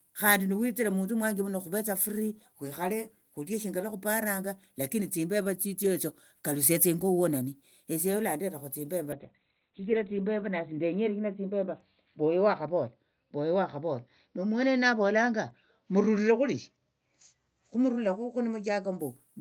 Khandi nuwitsire munthu mwanje muno khuvetsa furii khwikhale khulie shinga lwakhuparanga lakini tsimbemba tsitsio etso kalusiatsa ingo huo nani esie olanderakho tsimbemba ta shichira tsimbemba nasie ndenyere shina tsimbemba mbo oyo wakhavola mbo oyo wakhavola nomwenoyo navolanga murulire khulishi khumurulakhu khunimuchaka mbu